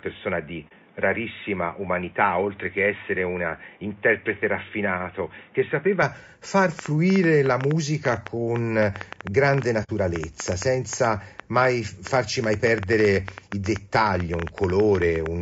persona di rarissima umanità, oltre che essere un interprete raffinato, che sapeva far fluire la musica con grande naturalezza, senza mai farci mai perdere i dettagli, un colore,